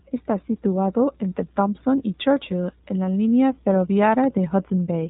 Está situado entre Thompson y Churchill en la línea ferroviaria de Hudson Bay.